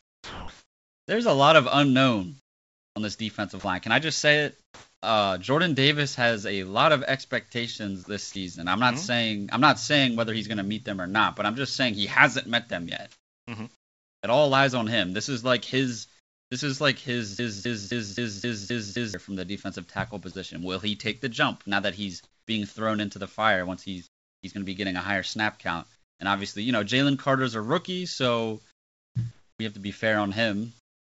Mm-hmm. There's a lot of unknown on this defensive line. Can I just say it? uh, Jordan Davis has a lot of expectations this season. I'm not mm-hmm. saying I'm not saying whether he's going to meet them or not, but I'm just saying he hasn't met them yet. Mm-hmm. It all lies on him. This is like his this is like his from the defensive tackle position. Will he take the jump now that he's being thrown into the fire? Once he's he's going to be getting a higher snap count, and obviously, you know, Jalen Carter's a rookie, so we have to be fair on him